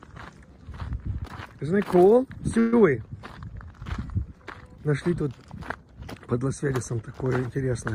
Isn't it cool? Stewie. Нашли тут под Лас-Вегасом такое интересное